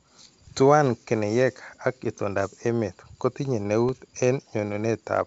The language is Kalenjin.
Tuan keneyeek ak itondap emet kotinye neut en nyonunrtab